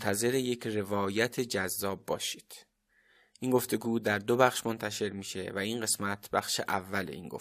منتظر یک روایت جذاب باشید این گفتگو در دو بخش منتشر میشه و این قسمت بخش اول این